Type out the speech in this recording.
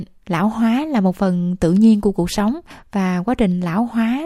lão hóa là một phần tự nhiên của cuộc sống và quá trình lão hóa